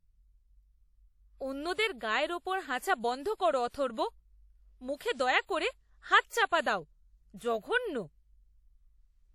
অন্যদের গায়ের ওপর হাঁচা বন্ধ করো, অথর্ব। মুখে দয়া করে হাত চাপা দাও। জঘন্য!